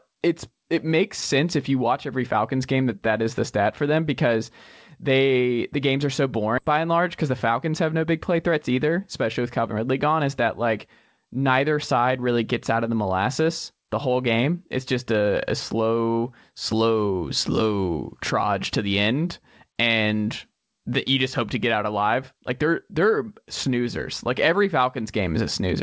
it's it makes sense if you watch every Falcons game that that is the stat for them because they the games are so boring by and large because the Falcons have no big play threats either, especially with Calvin Ridley gone. Is that like neither side really gets out of the molasses the whole game? It's just a, a slow, slow, slow trudge to the end, and that you just hope to get out alive. Like they're they're snoozers. Like every Falcons game is a snoozer.